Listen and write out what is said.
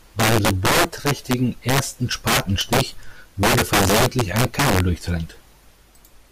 Beim symbolträchtigen ersten Spatenstich wurde versehentlich ein Kabel durchtrennt.